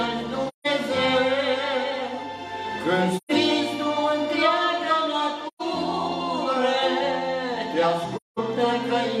Dumnezeu, Când strigi te ascultă că